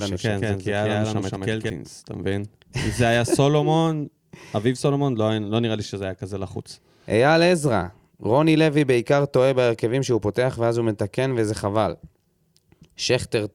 לנו שקט. כן, זה כי היה לנו שם את קלטינס, אתה מבין? אם זה היה סולומון, אביב סולומון, לא, לא נראה לי שזה היה כזה לחוץ. אייל עזרא, רוני לוי בעיקר טועה בהרכבים שהוא פותח, ואז הוא מתקן, וזה חבל. שכטר